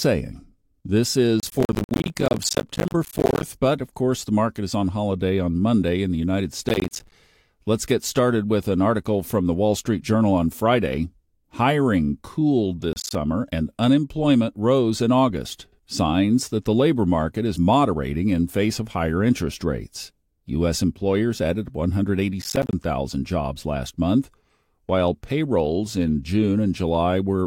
saying. This is for the week of September 4th, but of course the market is on holiday on Monday in the United States. Let's get started with an article from the Wall Street Journal on Friday. Hiring cooled this summer and unemployment rose in August, signs that the labor market is moderating in face of higher interest rates. U.S. employers added 187,000 jobs last month, while payrolls in June and July were